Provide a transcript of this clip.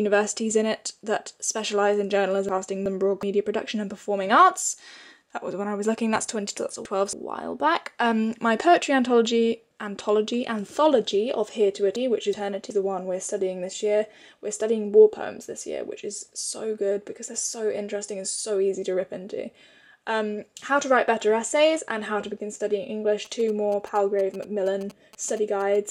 universities in it that specialise in journalism, broadcasting, media production and performing arts that was when I was looking, that's 2012, so that's a while back. Um, my poetry anthology, anthology, anthology of Here to Eternity, which is the one we're studying this year. We're studying war poems this year, which is so good because they're so interesting and so easy to rip into. Um, how to write better essays and how to begin studying English, two more Palgrave Macmillan study guides.